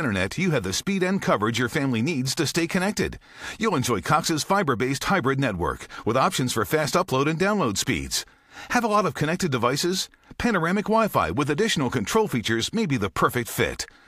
Internet, you have the speed and coverage your family needs to stay connected. You'll enjoy Cox's fiber based hybrid network with options for fast upload and download speeds. Have a lot of connected devices? Panoramic Wi Fi with additional control features may be the perfect fit.